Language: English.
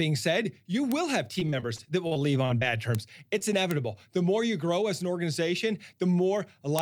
being said, you will have team members that will leave on bad terms. It's inevitable. The more you grow as an organization, the more